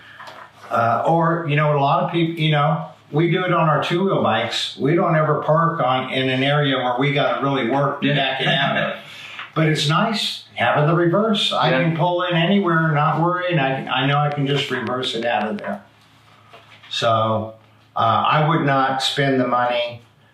Uh, or you know, a lot of people, you know, we do it on our two wheel bikes. We don't ever park on in an area where we got to really work yeah. back it out. but it's nice having the reverse. I yeah. can pull in anywhere, not worry, and I, can, I know I can just reverse it out of there. So uh, I would not spend the money